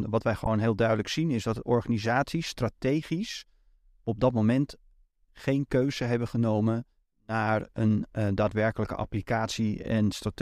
wat wij gewoon heel duidelijk zien is dat organisaties strategisch op dat moment geen keuze hebben genomen naar een eh, daadwerkelijke applicatie en